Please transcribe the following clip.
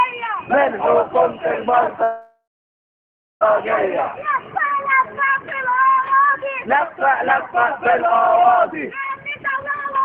من حكومة البلطجية لفة لفة في الأراضي